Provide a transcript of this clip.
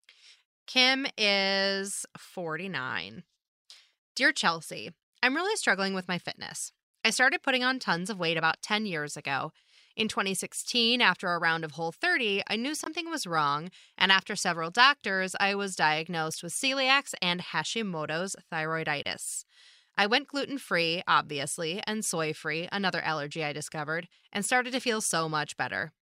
Kim is 49. Dear Chelsea, I'm really struggling with my fitness. I started putting on tons of weight about 10 years ago. In 2016, after a round of Whole 30, I knew something was wrong, and after several doctors, I was diagnosed with celiac's and Hashimoto's thyroiditis. I went gluten free, obviously, and soy free, another allergy I discovered, and started to feel so much better.